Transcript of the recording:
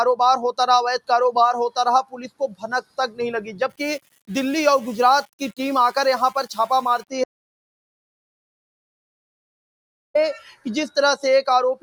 कारोबार होता रहा अवैध कारोबार होता रहा पुलिस को भनक तक नहीं लगी जबकि दिल्ली और गुजरात की टीम आकर यहाँ पर छापा मारती है ये कि जिस तरह से एक आरोपी